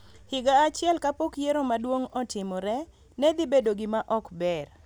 higa achiel kapok yiero maduong� otimre, ne dhi bedo gima ok ber.